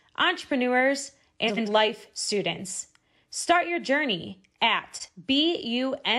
entrepreneurs, and life students. Start your journey at beyoumvmt.com